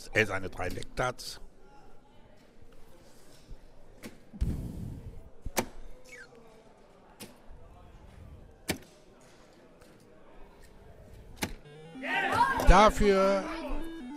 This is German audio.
äh, seine drei Lektarts. Dafür